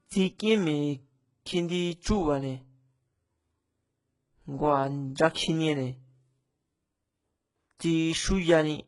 tsikíén mi̱e̱ kjindi chúu̱ba̱ne̱, ngua̱ nchakjiniene̱ tsixúyani,